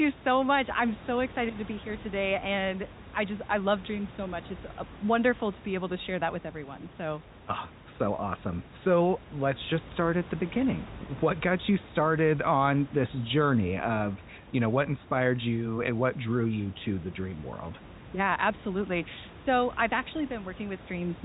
you so much. I'm so excited to be here today and I just I love dreams so much. It's uh, wonderful to be able to share that with everyone. So, Oh, so awesome. So let's just start at the beginning. What got you started on this journey of, you know, what inspired you and what drew you to the dream world? Yeah, absolutely. So I've actually been working with dreams